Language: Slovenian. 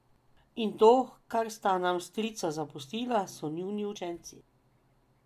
In to, kar sta nam strica zapustila, so njuni učenci.